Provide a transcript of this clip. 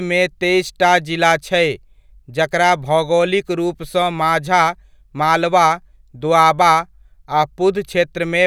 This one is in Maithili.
तेइसटा जिला छै, जकरा भौगोलिक रुपसँ माझा, मालवा, दोआबा, आ पुध क्षेत्रमे